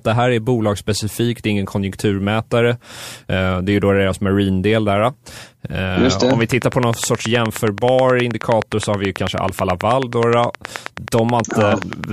det här är bolagsspecifikt, ingen konjunkturmätare. Eh, det är ju då deras marindel. där. Eh, om vi tittar på någon sorts jämförbar indikator så har vi ju kanske Alfa Laval. Då, de har inte, ja.